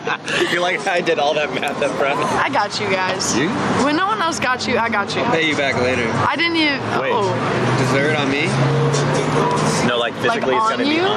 You're like, I did all that math up front. I got you guys. You? When no one else got you, I got you. I'll pay you back later. I didn't even. Wait. Oh. Dessert on me? No, like physically like it's gonna you? be on